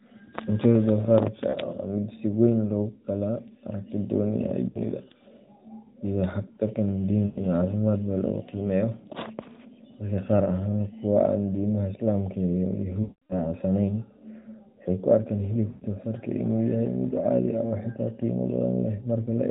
Cuntada doofarka waa mid si weyn loogu kala aragti duwan yahay dunida, iyadoo xag dhaqan, diin, iyo caafimaadba lagu qiimeeyo. Dadka qaar, gaar ahaan kuwa aan diimaha Islaamka iyo Yahuudda raacsanayn, waxay u arkaan hilibka doofarka inuu yahay mid caadi ah oo xitaa qiimo badan leh marka la